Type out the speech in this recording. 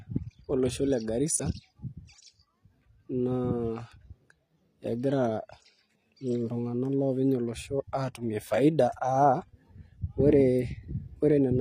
olosho le Garissa naa egira iloopeny olosho aatumie faida aa ore nena